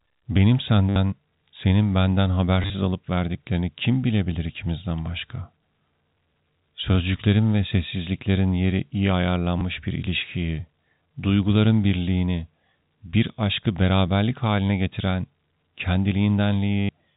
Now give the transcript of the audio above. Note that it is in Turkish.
Benim senden, senin benden habersiz alıp verdiklerini kim bilebilir ikimizden başka? Sözcüklerin ve sessizliklerin yeri iyi ayarlanmış bir ilişkiyi, duyguların birliğini, bir aşkı beraberlik haline getiren kendiliğindenliği,